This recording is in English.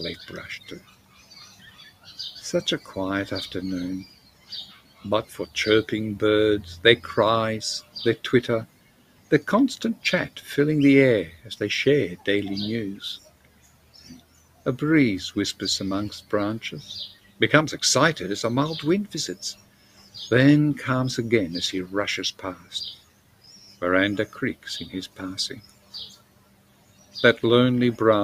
laid brush to. Such a quiet afternoon, but for chirping birds, their cries, their twitter, their constant chat filling the air as they share daily news. A breeze whispers amongst branches, becomes excited as a mild wind visits, then calms again as he rushes past. Veranda creaks in his passing. That lonely branch